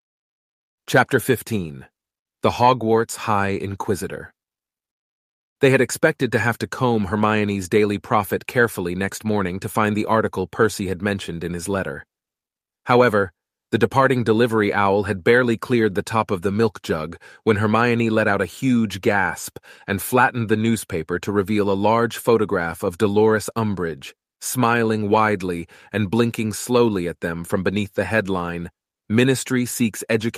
Chapter 15 The Hogwarts High Inquisitor They had expected to have to comb Hermione's Daily Prophet carefully next morning to find the article Percy had mentioned in his letter. However, the departing delivery owl had barely cleared the top of the milk jug when Hermione let out a huge gasp and flattened the newspaper to reveal a large photograph of Dolores Umbridge, smiling widely and blinking slowly at them from beneath the headline Ministry seeks